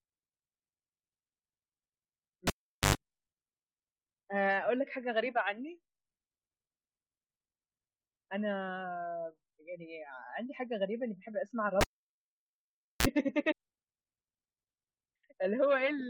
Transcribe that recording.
مش آه، اقول لك حاجه غريبه عني انا يعني عندي حاجه غريبه اني بحب اسمع راب اللي هو ايه اللي